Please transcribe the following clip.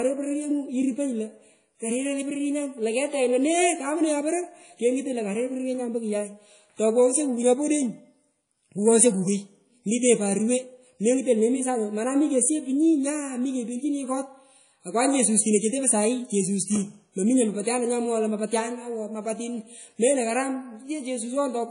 torir pororyengu iruponyi lo karirane poronyenyan nto ketegh lo nee kamune nyaporor kengutu lo karir porokyenyan mpo kuyai tokwoghsho kukui nyopo deng kukwoghsho kukui mitenyi pat ruwe mengato nyinye lo nenyu mi sany mana mi kisiepunyi nya mikepelchinunyi kot akwanyu chesustin chete po sahi chesustin mominye mapatianta nyomwoghoi lo mapatian awo mapatin melo karam kuchi chesuswon tokwogh